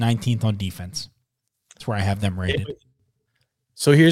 19th on defense. That's where I have them rated. So here's